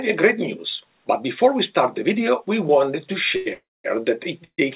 we have great news, but before we start the video, we wanted to share that the